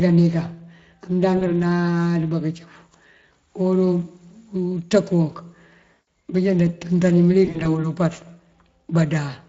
neenkan. Amëndaŋëlinaa aduba këncëf uworu wí unţënk unk bënjá ndantëntani mëlik ndawël umpaţ bandáan.